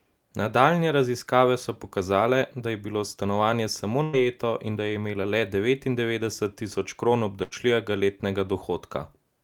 Nadaljnje raziskave so pokazale, da je bilo stanovanje samo najeto in da je imela le devetindevetdeset tisoč kron obdavčljivega letnega dohodka.